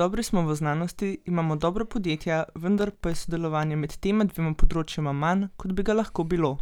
Dobri smo v znanosti, imamo dobra podjetja, vendar pa je sodelovanja med tema dvema področjema manj, kot bi ga lahko bilo.